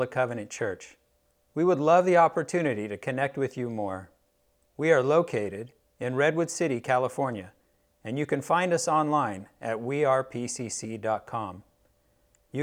Covenant Church. We would love the opportunity to connect with you more. We are located in Redwood City, California, and you can find us online at wearepcc.com. You